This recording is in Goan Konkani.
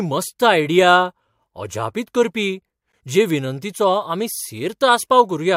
मस्त आयडिया , अजापीत करपी जे विनंतीचो आमी सेर्त आस्पाव करूया.